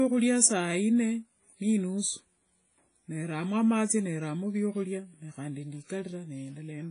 shiakhuria saa inne ne inusu, neramo amathi neramo vyokhuria nikhandi ndiikarira neyendelea nde